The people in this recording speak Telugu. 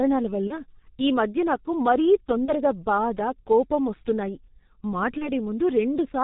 కారణాల వల్ల, ఈ మధ్య నాకు మరీ తొందరగా బాధ, కోపం వస్తున్నాయి, మాట్లాడే ముందు రెండుసార్లు